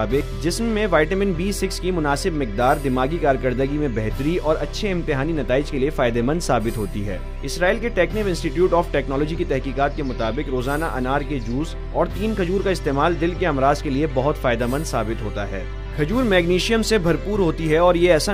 मुताबिक जिसम में वाइटामिन बी सिक्स की मुनासिब मकदार दिमागी कारकर्दगी में बेहतरी और अच्छे इम्तहानी नतज के लिए फायदेमंद साबित होती है इसराइल के टेक्निव इंस्टीट्यूट ऑफ टेक्नोलॉजी की तहकीकत के मुताबिक रोजाना अनार के जूस और तीन खजूर का इस्तेमाल दिल के अमराज के लिए बहुत मंद साबित होता है खजूर मैग्नीशियम से भरपूर होती है और ये ऐसा